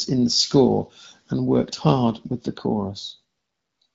in the score and worked hard with the chorus.